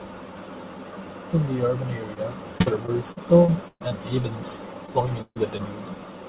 In the urban area the rivers Ilm and Abens flowing into the Danube.